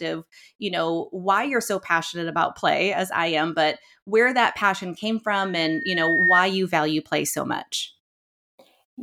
you know, why you're so passionate about play as I am, but where that passion came from and, you know, why you value play so much.